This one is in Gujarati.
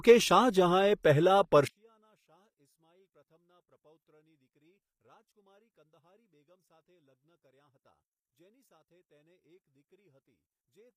કે, શાહજહાંએ પહેલા પર્સિયાના શાહ ઈસ્માઇલ પ્રથમના પ્રપૌત્રની દીકરી, રાજકુમારી કંદહારી બેગમ સાથે લગ્ન કર્યા હતા, જેની સાથે તેને એક દીકરી હતી જે